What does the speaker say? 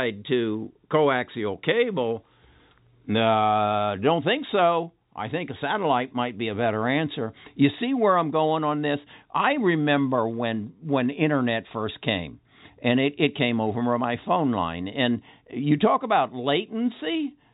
tied to coaxial cable. Uh, don't think so. I think a satellite might be a better answer. You see where I'm going on this? I remember when when internet first came, and it, it came over my phone line. And you talk about latency,